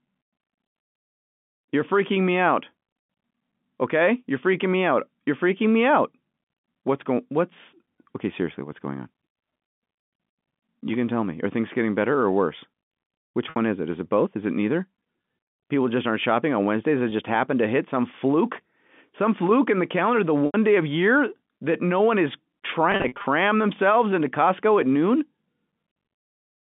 You're freaking me out. Okay? You're freaking me out. You're freaking me out. What's going what's okay, seriously, what's going on? You can tell me. Are things getting better or worse? Which one is it? Is it both? Is it neither? People just aren't shopping on Wednesdays. It just happened to hit some fluke. Some fluke in the calendar, the one day of year that no one is trying to cram themselves into Costco at noon?